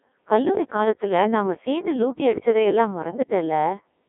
கல்லூரி காலத்துல நாம சேர்ந்து லூட்டி அடிச்சத எல்லாம் மறந்துட்டேல்ல...